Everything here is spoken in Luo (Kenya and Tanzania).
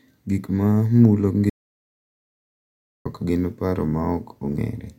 Gik ma mulo ngima ok gin paro ma ok ong’ere